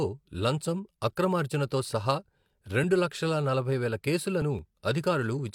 లంచం, అక్రమార్జనతో సహా రెండు లక్షల నలభై వేల కేసులను అధికారులు